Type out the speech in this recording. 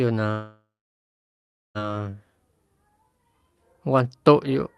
quiooꞌ na na nncwandoꞌyoꞌ